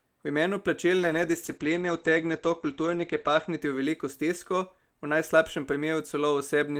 V primeru plačilne nediscipline utegne to kulturnike pahniti v veliko stisko, v najslabšem primeru celo v osebni